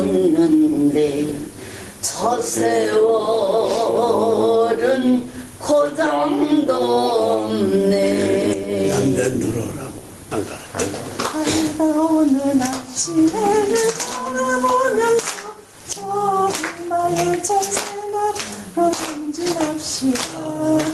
사랑의 찬스나로 정진합시다